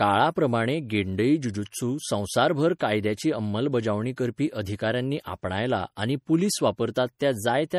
काळाप्रमाणें गेंडई जुजुत्सू संवसारभर कायद्याची अंमलबजावणी करपी अधिकाऱ्यांनी आपणायला आनी पुलिस वापरतात त्या जायत्या